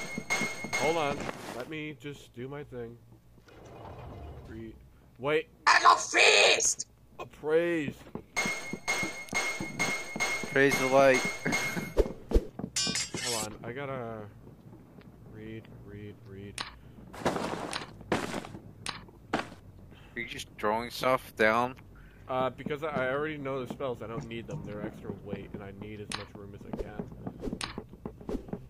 Hold on. Let me just do my thing. Re Wait. I got fist. Appraise. Praise the light. Hold on, I gotta read, read, read. Are you just drawing stuff down? Uh, because I already know the spells, I don't need them. They're extra weight, and I need as much room as I can.